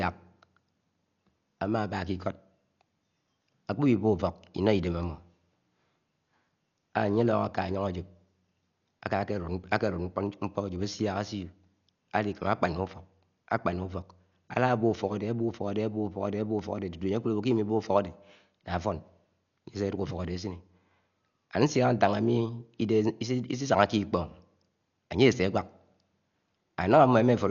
ãmába ke ikot, akpéwi ibọp utok, ínọ́ idẹm ámọ, ánýe álọk aka ayong ágọp akelud nkpo agop asiák asiọ, alikama akpáṇa ufok ade, abọp ufok ade, abop ufọk áde tútú ańye akúd awọ ki imibọp ufọk ade naa afon ase aduk, ufok ade asine. Añsiak Ntaha mmi idéhé isisáháke ikpong anye áse awák. Ànáhá mmó em̃a ifúló